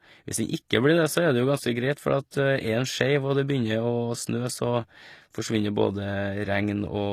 hvis den ikke blir det, så er det jo ganske greit, fordi at er den skeiv og det begynner å snø, så forsvinner jo både regn og